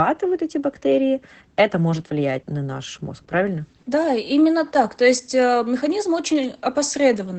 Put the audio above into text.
вырабатывают эти бактерии, это может влиять на наш мозг, правильно? Да, именно так. То есть э, механизм очень опосредованный.